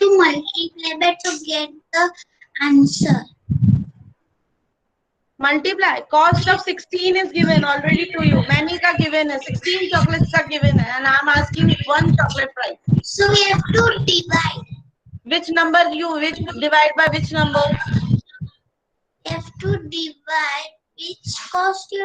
to multiply to get the answer multiply cost of 16 is given already to you many ka given 16 chocolates are given and i'm asking one chocolate price so we have to divide which number you which divide by which number we have to divide which cost you